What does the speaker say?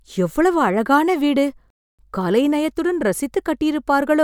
எவ்வளவு அழகான வீடு கலை நயத்துடன் ரசித்து கட்டியிருப்பார்களோ!